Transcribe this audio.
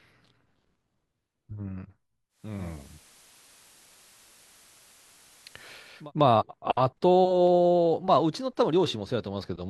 うん。うん。まあ、あと、まあ、うちの多分両親もそうやと思いますけど